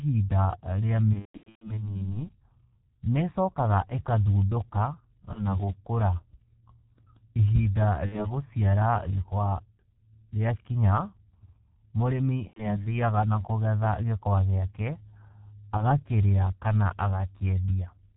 ihinda rĩa mĩeri mĩnini, nĩ cokaga ĩgathundũka gũkũra, ihinda gũciara gwĩka rĩa kinya, mũrĩmi athiaga na kũgetha gĩkwa gĩake agakĩrĩa kana agakĩendia.